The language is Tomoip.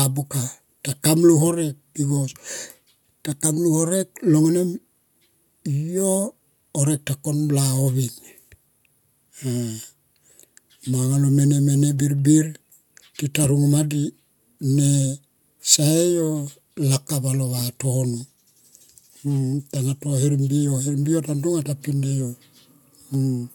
buka tita gua buka tita kam lo horek bikos takam lo horek long wanem yo horek ta kon bla oveng ah. Mo anga lo mene mene birbir tita ringo ma di ne sae yo lakap alo vaton tangato her mbiyo. Her mbi yo ta tonga to pindle yo